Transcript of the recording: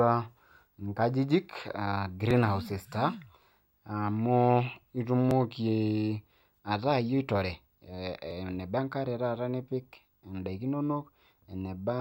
inkajijik ee um greenhouses taa, amu itumoki ataa iyie oitore, enebaa enkare taata nipik, indaiki inonok, enebaa,